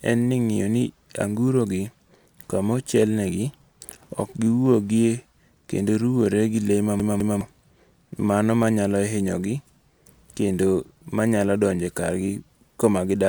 en ni ingiyoni angurogi kama ochielnegi ok giwuogi kendo ruore gi le mamoko mano manyalo hinyogi kendo manyalo donje e kargi kuma